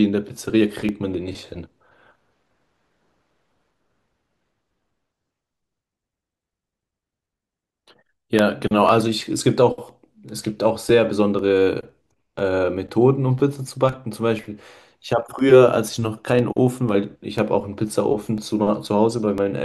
in der Pizzeria kriegt man die nicht hin. Ja, genau. Also ich, es gibt auch, es gibt auch sehr besondere äh, Methoden, um Pizza zu backen. Zum Beispiel, ich habe früher, als ich noch keinen Ofen, weil ich habe auch einen Pizzaofen zu, zu Hause bei meinen